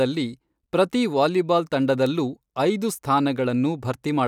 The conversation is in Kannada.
ಪ್ರತಿ ವಾಲಿಬಾಲ್ ತಂಡದಲ್ಲೂ ಐದು ಸ್ಥಾನಗಳನ್ನು ಭರ್ತಿ